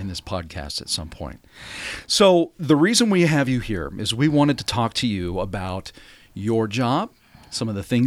in this podcast at some point. So, the reason we have you here is we wanted to talk to you about your job, some of the things